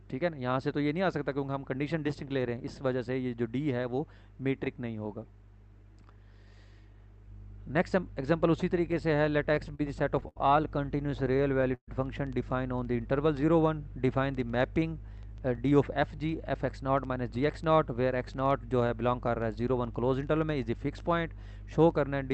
ठीक है ना यहाँ से तो ये नहीं आ सकता क्योंकि हम कंडीशन डिस्टिंक्ट ले रहे हैं इस वजह से ये जो डी है वो मीट्रिक नहीं होगा नेक्स्ट एग्जाम्पल उसी तरीके से है let X be set of all continuous real valued function define on the interval zero one define the mapping D of F G F x not minus G x not where X not जो है belong कर रहा है zero one close interval में is the fix point show करना है D